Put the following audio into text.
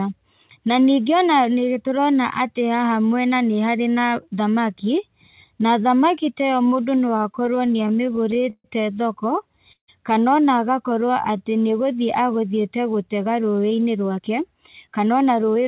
Na ningĩ ona nĩtũrona atĩ haha mwena nĩharĩ na thamaki, na thamaki ta ĩyo mũndũ no akorwo nĩamĩgũrĩte thoko, kana ona agakorwo atĩ nĩgũthiĩ agũthiĩte gũtega rũĩinĩ rwake, kana ona rũĩ